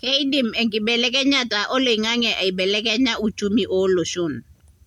keidim enkibelekenyata oloingange aibelekenya uchumi olooshon.